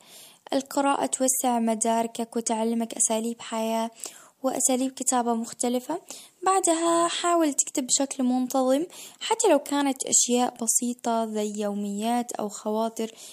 القراءة توسع مداركك وتعلمك اساليب حياة واساليب كتابة مختلفة بعدها حاول تكتب بشكل منتظم حتى لو كانت اشياء بسيطة زي يوميات او خواطر